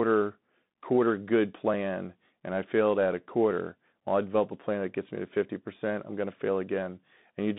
quarter quarter good plan and I failed at a quarter, well, I develop a plan that gets me to 50%, I'm going to fail again. And you